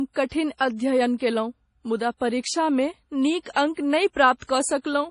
कठिन अध्ययन कयलहुँ मुदा परीक्षामे नीक अङ्क नहि प्राप्त कऽ सकलहुँ।